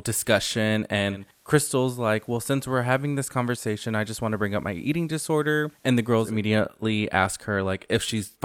discussion, and Crystal's like, Well, since we're having this conversation, I just want to bring up my eating disorder. And the girls immediately ask her, like, if she's